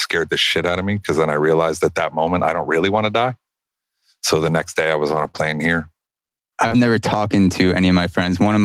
scared the shit out of me because then I realized at that moment I don't really want to die. So the next day I was on a plane here. I've never talked to any of my friends. One of